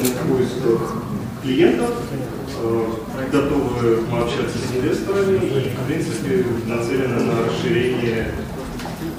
в поисках клиентов, а, готовы общаться с инвесторами и, в принципе, нацелены на расширение